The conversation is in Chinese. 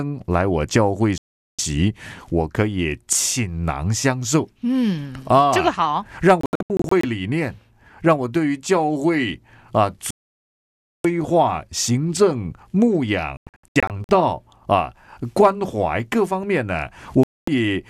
来我教会习，我可以倾囊相授。嗯，啊，这个好，让我的牧会理念，让我对于教会啊组规划、行政、牧养、讲道啊。关怀各方面呢，我以，